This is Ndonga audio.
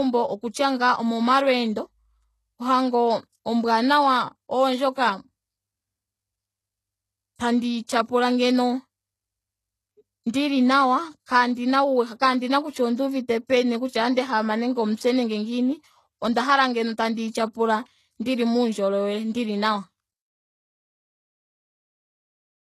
okutya ngaa omomalweendo. ohango ombwaanawa oondjoka tandiyi tyapula ngeno ndili nawa. kaandina uuwehame kaandina kutya onduuvite peni. nenge otandi ehama omutse nenge ngiini. onda hala ngeno tandiyi tyapula ndili muundjolowele. ndili nawa